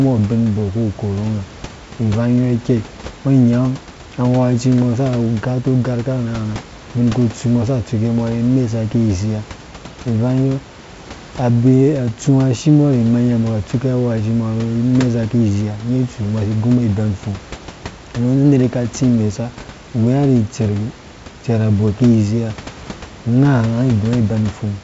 nu ubinba ku korango ivang yɔɔ ikɛi ungo awakacimbo saka agatu ugar karharha, ubinkutsu. umbɔ ka atsawa ashimbɔ ri imang umbɔ ka kizea ngge itsu umbɔ asi igumbɔ ibɛn upfung. nuuner wi ko tsi imesa aweari itser abo kizea unga, unga iguaibɛm upfung